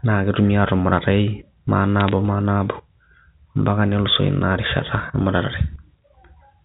na ketumi atumuratai manaabomanaabo. Mpaka nelusoo inarishata emuratare.